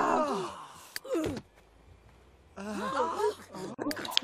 sad.